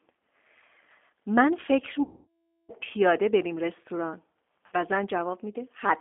من فکر می پیاده بریم رستوران و زن جواب میده